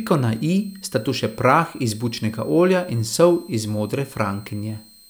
piko na i sta tu še prah iz bučnega olja in sol iz modre frankinje.